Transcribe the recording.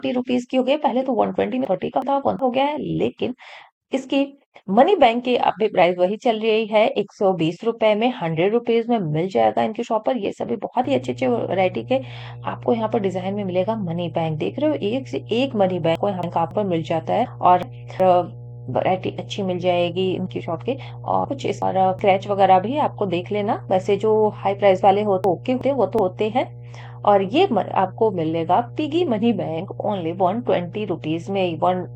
thirty rupees की हो गई पहले तो वन ट्वेंटी में था वन थर्टी का हो गया है लेकिन इसकी मनी बैंक की अभी प्राइस वही चल रही है एक सौ बीस रुपए में हंड्रेड रुपीज में मिल जाएगा इनके शॉप पर ये सभी बहुत ही अच्छे अच्छे वैरायटी के आपको यहाँ पर डिजाइन में मिलेगा मनी बैंक देख रहे हो एक से एक मनी बैंक आपको यहाँ पर मिल जाता है और वैरायटी अच्छी मिल जाएगी इनकी शॉप के और कुछ स्क्रैच वगैरह भी आपको देख लेना वैसे जो हाई प्राइस वाले होते हैं वो तो ओके होते हैं और ये आपको मिलेगा piggy money bank only one twenty rupees में वन